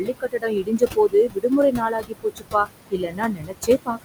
பள்ளிக் கட்டடம் இடிஞ்ச போது விடுமுறை நாளாகி போச்சுப்பா.. இல்லைன்னா நினைச்சே பாக்க